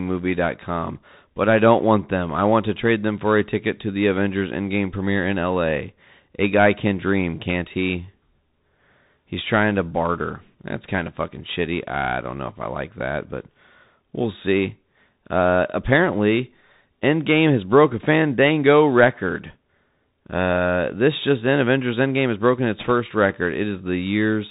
but I don't want them. I want to trade them for a ticket to the Avengers Endgame premiere in LA. A guy can dream, can't he? He's trying to barter. That's kind of fucking shitty. I don't know if I like that, but We'll see. Uh, apparently, Endgame has broke a Fandango record. Uh, this just in, Avengers Endgame has broken its first record. It is the year's